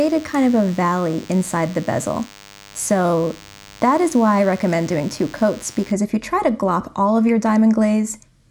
created kind of a valley inside the bezel. So that is why I recommend doing two coats, because if you try to glop all of your diamond glaze